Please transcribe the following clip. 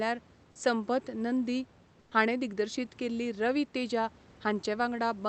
संपथ नंदी हाणें दिग्दर्शीत केल्ली रवी तेजा हांचे वांगडा